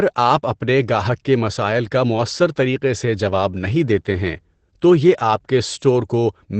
آپ اپنے گاہک کے مسائل کا مؤثر طریقے سے جواب نہیں دیتے ہیں، تو یہ آپ کے اسٹور کو